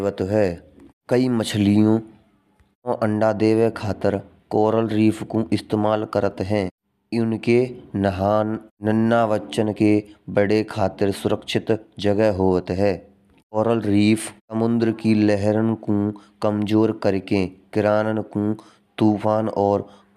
देत है। कई मछलियों को अंडा देवे खातिर कोरल रीफ इस्तेमाल करत है। उनके नन्हे बच्चा के पले खातिर सुरक्षित जगह होत हैं। और कोरल रीफ समुद्र की लहरों को कमजोर करके गिरावन को तूफान और